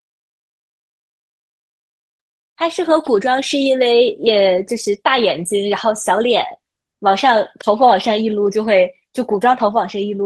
他适合古装是因为也就是大眼睛，然后小脸，往上头发往上一撸就会，就古装头发往上一撸，